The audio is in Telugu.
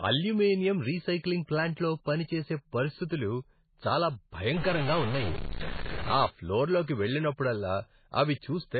అల్యూమినియం రీసైక్లింగ్ ప్లాంట్లో పని చేసే పరిస్థితులు చాలా భయంకరంగా ఉన్నాయి, ఆ ఫ్లోర్లోకి వెళ్ళినప్పుడల్లా అవి చూస్తే